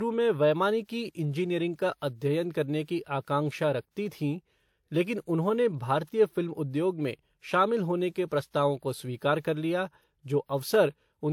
में वैमानिकी इंजीनियरिंग का अध्ययन करने की आकांक्षा रखती थीं, लेकिन उन्होंने भारतीय फ़िल्म उद्योग में शामिल होने के प्रस्तावों को स्वीकार कर लिया, जो अवसर